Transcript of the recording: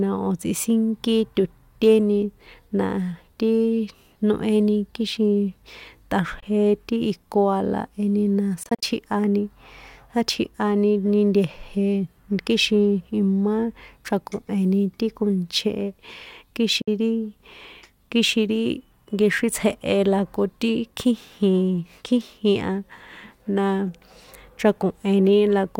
na o̱ tsꞌisínkí toti̱éni na ti noheni kixin tꞌaxrje ti iko a la eni na sátjihani atsíhani ni tie̱je̱ kixin jimá chrako̱heni ti konche e, kixin ri, kixin ri, nkexrín tsjehe la ko ti kjíjin, kjíjin a, na chrako̱heni la